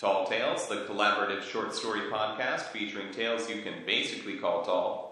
Tall Tales, the collaborative short story podcast featuring tales you can basically call tall.